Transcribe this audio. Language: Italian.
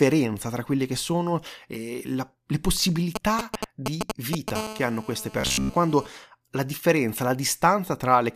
differenza tra quelle che sono eh, la, le possibilità di vita che hanno queste persone quando la differenza, la distanza tra le